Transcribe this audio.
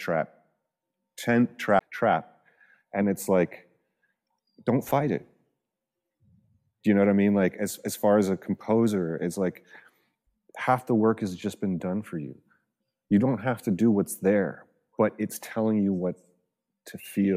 trap, temp track trap. And it's like, don't fight it. Do you know what I mean? Like, as, as far as a composer, it's like half the work has just been done for you. You don't have to do what's there, but it's telling you what to feel